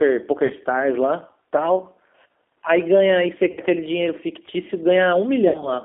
poker, Poker Stars lá, tal. Aí ganha, aí você com aquele dinheiro fictício ganha um milhão lá.